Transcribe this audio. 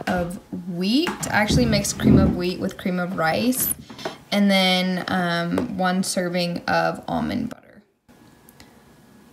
of wheat. I actually mixed cream of wheat with cream of rice. And then um, one serving of almond butter.